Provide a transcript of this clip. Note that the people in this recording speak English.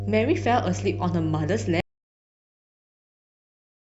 Mary fell asleep on her mother's lap